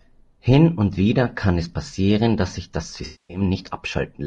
Hin und wieder kann es passieren, dass sich das System nicht abschalten